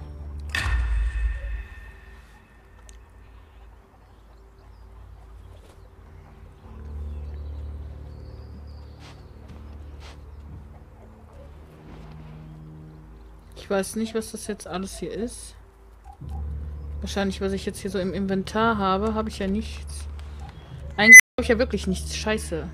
Ich weiß nicht, was das jetzt alles hier ist. Wahrscheinlich, was ich jetzt hier so im Inventar habe, habe ich ja nichts. Habe ich ja wirklich nichts. Scheiße.